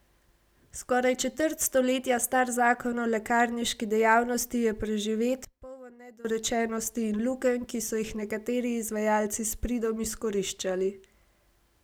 Skoraj četrt stoletja star zakon o lekarniški dejavnosti je preživet, poln nedorečenosti in lukenj, ki so jih nekateri izvajalci s pridom izkoriščali.